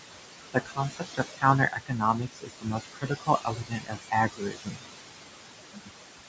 The concept of counter-economics is the most critical element of agorism.